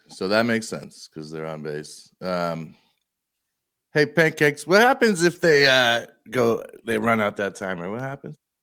so that makes sense because they're on base. Um, hey, pancakes, what happens if they uh, go? They run out that timer. What happens?